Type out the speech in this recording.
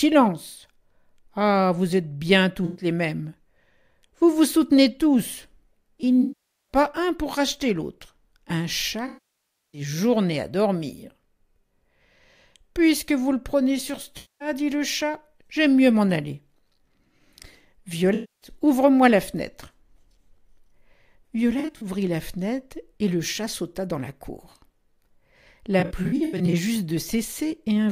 Silence. Ah. Vous êtes bien tous les mêmes. Vous vous soutenez tous. Il pas un pour racheter l'autre. Un chat journées à dormir. Puisque vous le prenez sur ce ton-là, dit le chat, j'aime mieux m'en aller. Violette, ouvre-moi la fenêtre. Violette ouvrit la fenêtre et le chat sauta dans la cour. La pluie venait juste de cesser et un